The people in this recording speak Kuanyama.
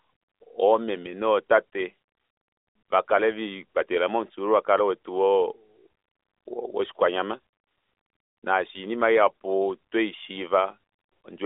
oomeme nootate vakale viikwatelela momufyuululwakalo wetu wo- woshikwanyama naashi inima ihapu tweishiiva